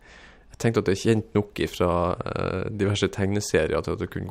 tenkte at det er kjent nok ifra diverse tegneserier til at det kunne